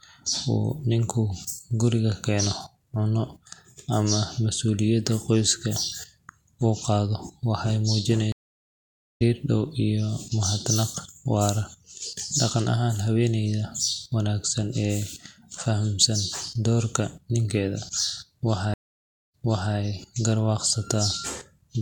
uu ninku guriga keeno cunno ama mas'uuliyadda qoyska uu qaado, waxay muujinayaan xiriir dhow iyo mahadnaq waara. Dhaqan ahaan, haweeneyda wanaagsan ee fahamsan doorka ninkeeda waxay garwaaqsataa